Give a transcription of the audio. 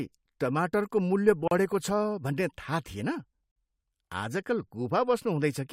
टमाटरको मूल्य बढेको छ भन्ने थाहा थिएन? आजकल गुफा बस्नु हुँदैछ